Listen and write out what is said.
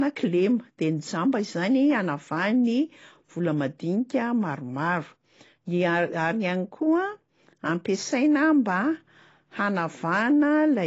kilema de ny jamba izany anavahany ny vola madinika maromaro, ny a- ary ihany koa ampiasaina mba hanavahana lay